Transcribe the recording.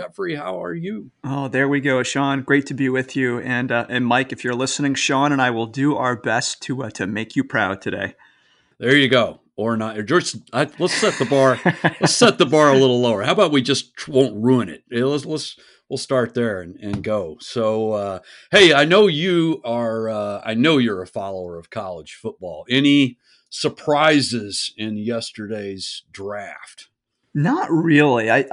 Jeffrey, how are you? Oh, there we go, Sean. Great to be with you, and uh, and Mike, if you're listening, Sean and I will do our best to uh, to make you proud today. There you go, or not. Or just, I, let's set the bar. let's set the bar a little lower. How about we just won't ruin it? Let's let's we'll start there and, and go. So, uh, hey, I know you are. Uh, I know you're a follower of college football. Any surprises in yesterday's draft? Not really. I,